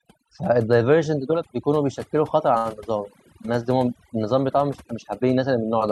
فالدايفرجنت دول بيكونوا بيشكلوا خطر على النظام الناس دي هم النظام بتاعهم مش مش حابين الناس اللي من النوع